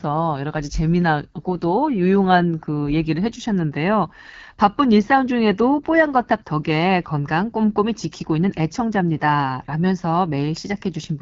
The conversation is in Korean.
오셔서 여러 가지 재미나고도 유용한 그 얘기를 해주셨는데요. 바쁜 일상 중에도 뽀얀 거탑 덕에 건강 꼼꼼히 지키고 있는 애청자입니다. 라면서 매일 시작해주신